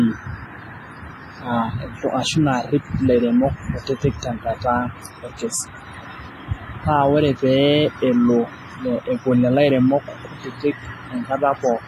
ashu narrip ilairemok kutitik tenkata orkesi. Pa ore pee epuo lelo airemok kutitik enkata pookin